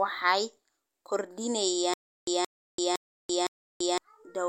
waxay kordhiyaan